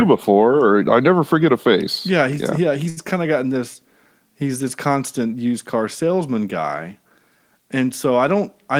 before, or I never forget a face. Yeah, he's, yeah. yeah, he's kind of gotten this. He's this constant used car salesman guy, and so I don't I